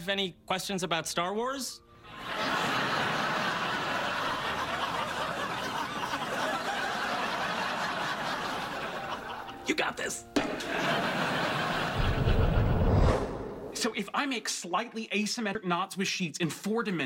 any questions about Star Wars? you got this. So if I make slightly asymmetric knots with sheets in four